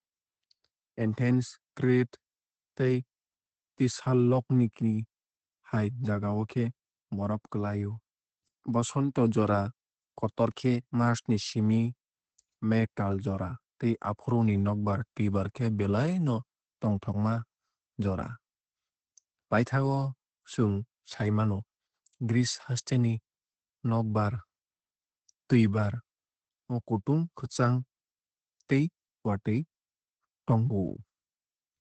athens crete tei thessaloniki hai jagao khe borof klai o. Bosonto jora kotor khe march ni simi may tal jora tei afuru ni nokbar twuibar khe belai no tongthokma jora. Paithakgo chwng sai mano greece haste ni nokbar twuibar o kutung kwchang tei watui tongo.